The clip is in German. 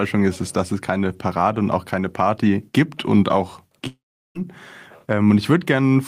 Enttäuschung ist, ist, dass es keine Parade und auch keine Party gibt und auch kann. Ähm, und ich würde gerne